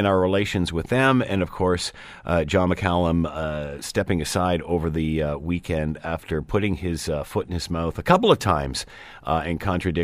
our relations with them. And of course, uh, John McCallum uh, stepping aside over the uh, weekend after putting his uh, foot in his mouth a couple of times and contradicting